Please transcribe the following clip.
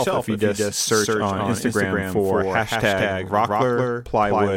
yourself if you just search on Instagram for hashtag Rockler plywood